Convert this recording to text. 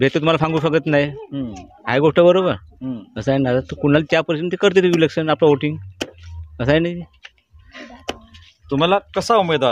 भेटतो तुम्हाला सांगू शकत नाही आहे गोष्ट बरोबर असं आहे ना तू कुणाला त्या परिस्थिती ते करते इलेक्शन आपलं वोटिंग असं आहे नाही तुम्हाला कसा उमेदवार